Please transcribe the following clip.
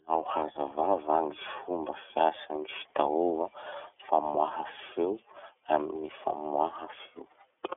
Azonao hazavà va gny fomba fiasan'ny fitaova famoaha feo amy gny famoaha feo?